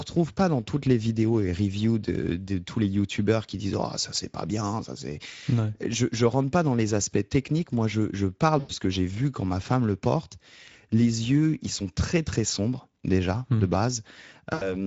retrouve pas dans toutes les vidéos et reviews de, tous les youtubeurs qui disent Oh, ça c'est pas bien, ça c'est. Je, ne rentre pas dans les aspects techniques. Moi, je, parle ce que j'ai vu quand ma femme le porte. Les yeux, ils sont très très sombres déjà, mm. de base. Euh,